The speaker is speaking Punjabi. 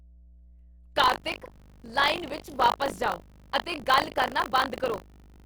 ਕਾਰਤਿਕ! ਲਾਈਨ ਵਿੱਚ ਵਾਪਸ ਜਾਓ ਅਤੇ ਗੱਲ ਕਰਨਾ ਬੰਦ ਕਰੋ।